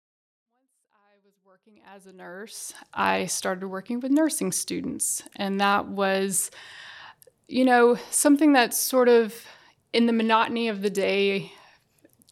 once I was working as a nurse, I started working with nursing students. And that was, you know, something that's sort of in the monotony of the day,